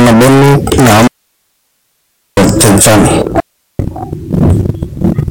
mbenek naamwei tenchani